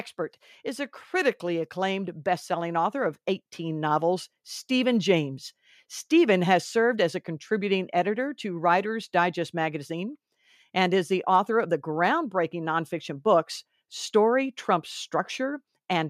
Expert is a critically acclaimed best selling author of 18 novels, Steven James. Steven has served as a contributing editor to Writer's Digest magazine and is the author of the groundbreaking nonfiction books, Story Trumps Structure and